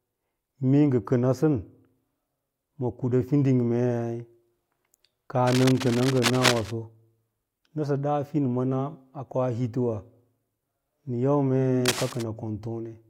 mee ngɚ kɚna sɚn ma kuda fiding ma kaah nɚn kɚna’ngɚ nawaso nɚsɚ ɗa fin maana hit wànɚwa nɚn yau mei kam kɚnɚ kon tone